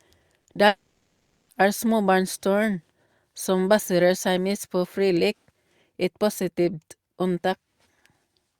er småbarnsturn - som baserer seg mest på fri lek - et positivt unntak.